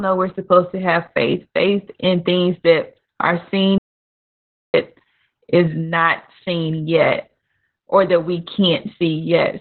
know we're supposed to have faith, faith in things that are seen, that is not seen yet or that we can't see yet.